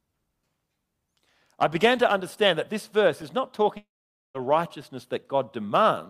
I began to understand that this verse is not talking the righteousness that God demands,